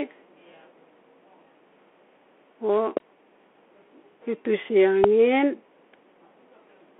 o geti u se angen,